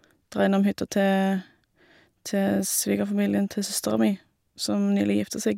Dra innom hytta til til svigerfamilien til søstera mi, som nylig gifta seg,